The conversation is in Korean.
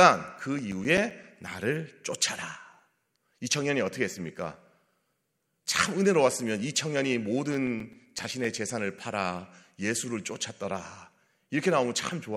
그 이후에 나를 쫓아라. 이 청년이 어떻게 했습니까? 참 은혜로웠으면 이 청년이 모든 자신의 재산을 팔아 예수를 쫓았더라. 이렇게 나오면 참